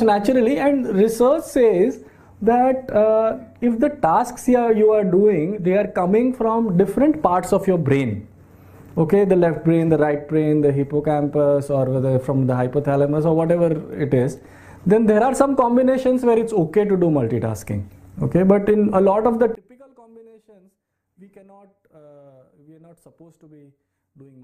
naturally, and research says that uh, if the tasks you are doing, they are coming from different parts of your brain. Okay, the left brain, the right brain, the hippocampus, or whether from the hypothalamus or whatever it is then there are some combinations where it's okay to do multitasking. Okay, but in a lot of the typical combinations, we cannot, uh, we are not supposed to be doing